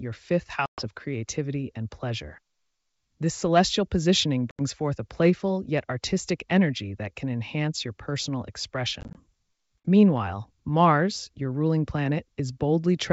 your fifth house of creativity and pleasure. This celestial positioning brings forth a playful yet artistic energy that can enhance your personal expression. Meanwhile, Mars, your ruling planet, is boldly